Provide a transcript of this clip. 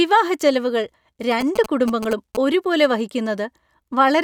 വിവാഹച്ചെലവുകൾ രണ്ട് കുടുംബങ്ങളും ഒരുപോലെ വഹിക്കുന്നത് വളരെ